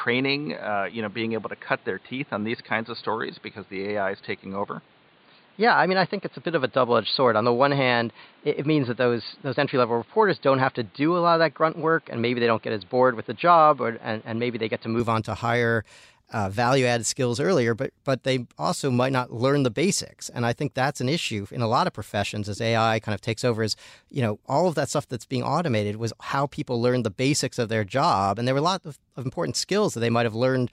training, uh, you know, being able to cut their teeth on these kinds of stories because the AI is taking over? Yeah, I mean, I think it's a bit of a double-edged sword. On the one hand, it, means that those those entry-level reporters don't have to do a lot of that grunt work, and maybe they don't get as bored with the job, or and, and maybe they get to move on to higher uh, value added skills earlier, but but they also might not learn the basics, and I think that's an issue in a lot of professions as AI kind of takes over. Is you know all of that stuff that's being automated was how people learned the basics of their job, and there were a lot of, of important skills that they might have learned